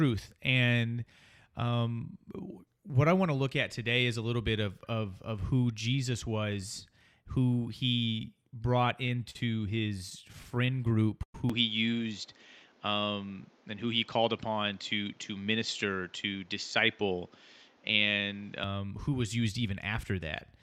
truth, and um what I want to look at today is a little bit of, of, of who Jesus was, who he brought into his friend group, who he used, um, and who he called upon to to minister, to disciple, and um, who was used even after that.